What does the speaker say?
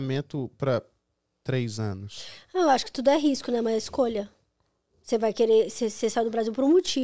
financiamento para três anos? Ah, eu acho que tudo é risco, né? Mas é escolha. Você vai querer. Você, você saiu do Brasil por um motivo.